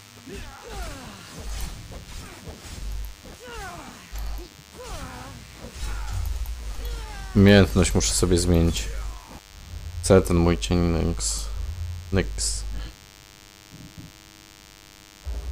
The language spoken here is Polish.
Umiejętność muszę sobie zmienić. Cały ten mój cień Nyx. Nyx.